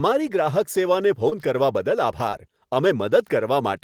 અમારી ગ્રાહક સેવાને ફોન કરવા બદલ આભાર. અમે મદદ કરવા માટે